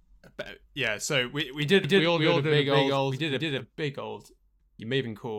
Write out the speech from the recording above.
Yeah, so we, we did we all did a big old we did a, a big old you may even call